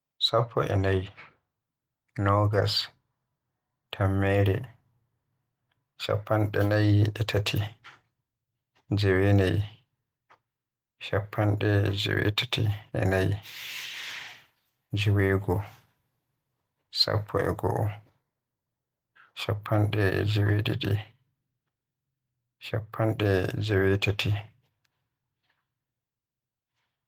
Sappo e nay, nogas, tammere, chappande nay e tati, jewenay, chappande jewetati e nay, jewegoo, sappo e goo, chappende jewedidi, chappande jewetati,